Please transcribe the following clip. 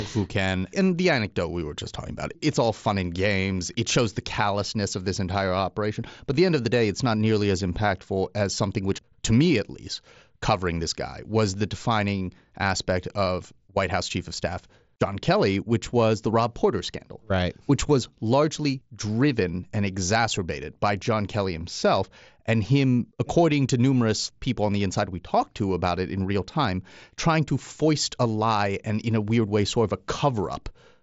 who can. And the anecdote we were just talking about, it's all fun and games. It shows the callousness of this entire operation. But at the end of the day, it's not nearly as impactful as something which, to me at least, covering this guy was the defining aspect of White House Chief of Staff John Kelly, which was the Rob Porter scandal, right? Which was largely driven and exacerbated by John Kelly himself and him, according to numerous people on the inside we talked to about it in real time, trying to foist a lie and, in a weird way, sort of a cover up